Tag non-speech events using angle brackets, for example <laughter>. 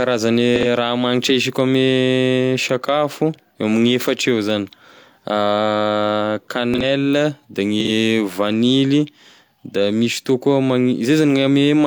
Karazane raha magnitry ahisiko ame sakafo, eo ame efatry eo zany, <hesitation> canelle de gne vanily, da misy fotoa koa magnis- zay zany gn'ame